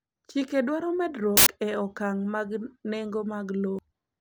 chike dwaro medruok e okang mag nego mag lowo